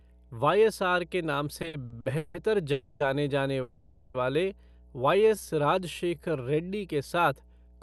YSR के नाम से बेहतर जाने जाने वाले वाईएस राजशेखर रेड्डी के साथ